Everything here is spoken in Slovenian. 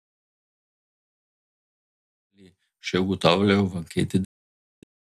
knjig imajo prednost pred slovenskimi pisatelji, še ugotavljajo v anketi